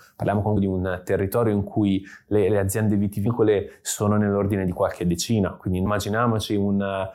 Parliamo comunque di un territorio in cui le, le, aziende vitivinicole sono nell'ordine di qualche decina, quindi immaginiamoci una,